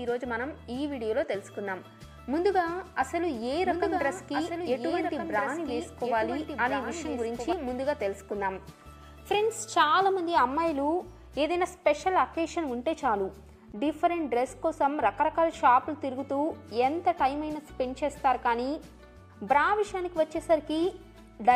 ఈరోజు మనం ఈ వీడియోలో తెలుసుకుందాం ముందుగా అసలు ఏ రకం డ్రెస్కి ఎటువంటి బ్రాని వేసుకోవాలి అనే విషయం గురించి ముందుగా తెలుసుకుందాం ఫ్రెండ్స్ చాలామంది అమ్మాయిలు ఏదైనా స్పెషల్ అకేషన్ ఉంటే చాలు డిఫరెంట్ డ్రెస్ కోసం రకరకాల షాపులు తిరుగుతూ ఎంత టైం అయినా స్పెండ్ చేస్తారు కానీ బ్రా విషయానికి వచ్చేసరికి